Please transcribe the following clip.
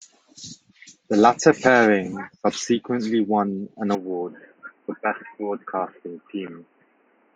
The latter pairing subsequently won an award for best broadcasting team.